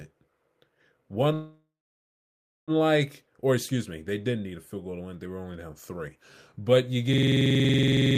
it. One like, or excuse me, they didn't need a field goal to win. They were only down three, but you get,